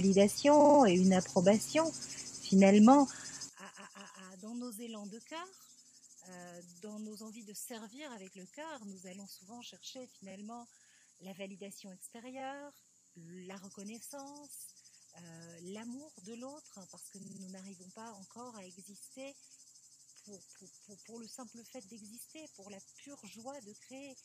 validation et une approbation, finalement, dans nos élans de cœur. Euh, dans nos envies de servir avec le cœur, nous allons souvent chercher finalement la validation extérieure, la reconnaissance, euh, l'amour de l'autre, hein, parce que nous n'arrivons pas encore à exister pour, pour, pour, le simple fait d'exister, pour la pure joie de créer.